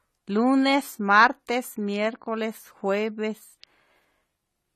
Lunes, martes, miercoles, jueves,